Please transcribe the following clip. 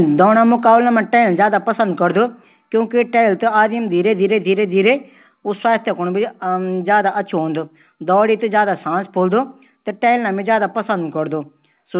स्वदेशी आबादी जेमाँ ओरीविजिनल, और टोरिस ,स्टरेट, आइलेंडर लोग शामिल छिन। ड्रीमटाइमे कहानी ,पारम्परिक नृत्य अर् बूम्बेरेन जन कलाकृति यो भी भोत उदाहरण पूर्ण छिन्। आस्ट्रेलिया खान पाना, आस्ट्रेलिया खान पान भी फूड और माँस व्यंजन प्रमुख छिन ।आस्ट्रेलियन डे, एंजलिक डे अर मेलबर्न का जन